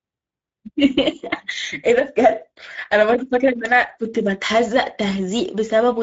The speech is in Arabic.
ايه ده بجد انا برضه فاكرة ان انا كنت بتهزق تهزيق بسببه